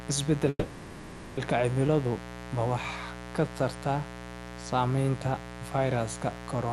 Isbeddelka cimiladu ma wax ka tarta saamaynta fayraska corona?